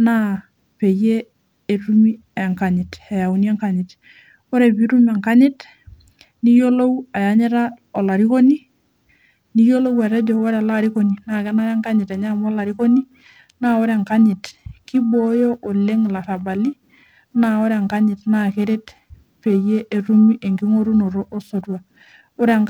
naa peyie etumi enkanyit , eyauni enkanyit . Ore pitum enakanyit niyiolou ayanyita olarikoni , niyiolou atejo ore ele arikoni naa kenare enkanyit enye amu olarikoni . Naa ore enkanyit kibooyo oleng ilarabali naa ore enkanyit naa keret peyie etumi enkingorunoto osotua . Ore enkae